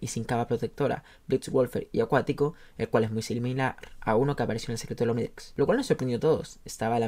y sin cava protectora, Blitzwolfer y acuático, el cual es muy similar a uno que apareció en el secreto del Omnidex, lo cual nos sorprendió a todos, estaba el